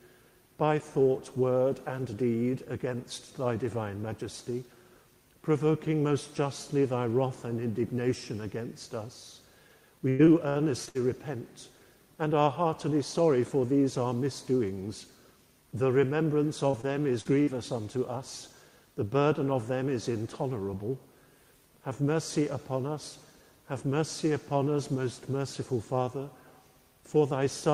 by thought, word, and deed against thy divine majesty, provoking most justly thy wrath and indignation against us. We do earnestly repent and are heartily sorry for these our misdoings. The remembrance of them is grievous unto us the burden of them is intolerable. Have mercy upon us. Have mercy upon us, most merciful Father. For thy Son,